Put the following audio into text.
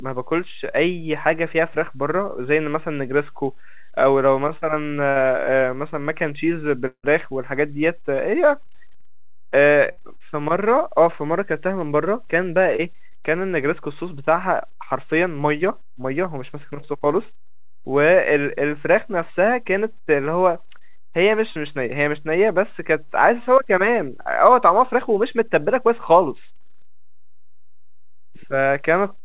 باكلش اي حاجه فيها فراخ بره زي ان مثلا نجرسكو او لو مثلا آه، آه، مثلا ماكن تشيز بالفراخ والحاجات ديت آه، ايه آه، في مره اه في مره كلتها من بره كان بقى ايه كان النجرسكو الصوص بتاعها حرفيا ميه ميه هو مش ماسك نفسه خالص والفراخ نفسها كانت اللي هو هي مش مش نية هي مش نية بس كانت عايز هو كمان اه طعمها فراخ ومش متبلة كويس خالص فكانت